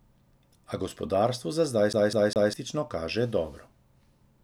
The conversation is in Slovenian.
A gospodarstvu za zdaj statistično kaže dobro.